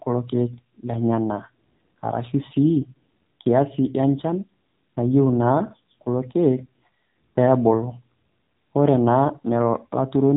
kulo keek lenyena, arashu sii kiazi enchan nayou naa kulo keek, pee ebulu. Ore naa enelo olaturoni